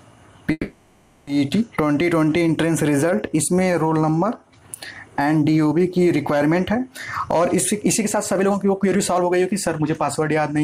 P E T twenty twenty entrance result इसमें roll number and D O की requirement है और इसी इसी के साथ सभी लोगों की वो क्वेरी सॉल्व हो गई है कि सर मुझे पासवर्ड याद नहीं